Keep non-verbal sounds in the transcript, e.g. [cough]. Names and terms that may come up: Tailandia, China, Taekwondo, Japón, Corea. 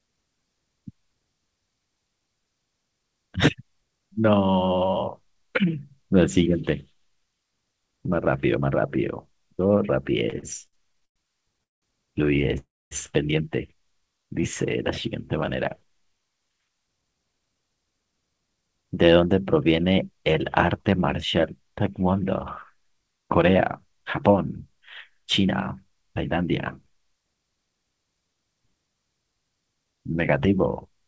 No. [clears throat] No, El siguiente. Más rápido, más rápido. Dos rapidez. Luis, pendiente. Dice de la siguiente manera. ¿De dónde proviene el arte marcial Taekwondo? Corea, Japón, China, Tailandia. Negativo.